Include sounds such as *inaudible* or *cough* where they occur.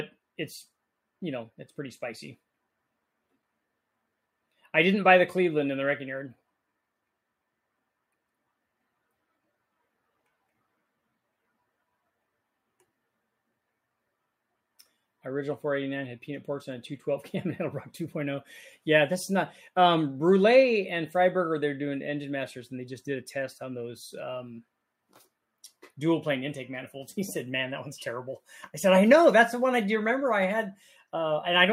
it's, you know, it's pretty spicy. I didn't buy the Cleveland in the wrecking yard. original 489 had peanut ports and a 212 *laughs* cam and Rock 2.0. Yeah, this is not um and Freiburger, they're doing engine masters and they just did a test on those um dual plane intake manifolds. *laughs* He said, "Man, that one's terrible." I said, "I know. That's the one I do remember. I had, uh, and I